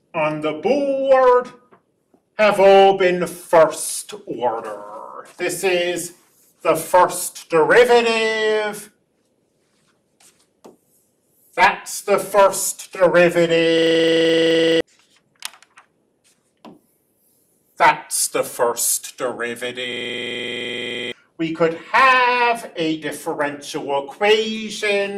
on the board have all been first order. This is the first derivative. That's the first derivative. That's the first derivative. we could have a differential equation